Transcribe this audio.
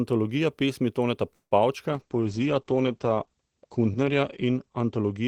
antologija pesmi Toneta Pavčka, poezija Toneta Kuntnerja in antologija